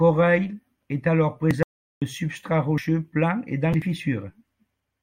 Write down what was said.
corail est alors présent le substrat rocheux plan et dans les fissures.